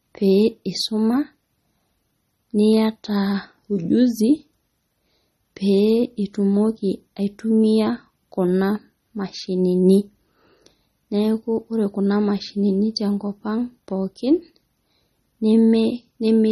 peisuma niata unuzi peitumoki aitumia kuna mashinini neaku ore taata kuna mashinini tenkop aang